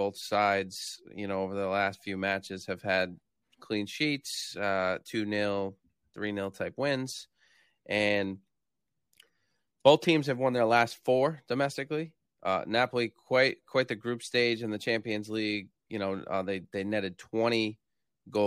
both sides, you know, over the last few matches have had clean sheets, uh, two nil, three nil type wins, and both teams have won their last four domestically. Uh, Napoli quite quite the group stage in the Champions League. You know, uh, they they netted twenty